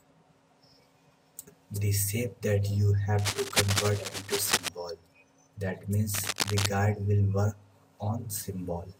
the shape that you have to convert into symbol that means the guide will work on symbol